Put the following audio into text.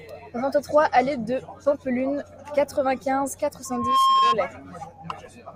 vingt-trois allée de Pampelune, quatre-vingt-quinze, quatre cent dix, Groslay